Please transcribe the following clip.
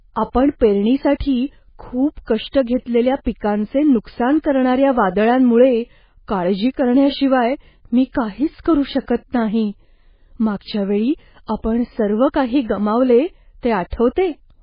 आपण पेरणीसाठी खूप कष्ट घेतलेल्या पिकांचे नुकसान करणाऱ्या वादळांमुळे काळजी करण्याशिवाय मी काहीच करू शकत नाही. मागच्या वेळी आपण सर्व काही गमावले ते आठवते?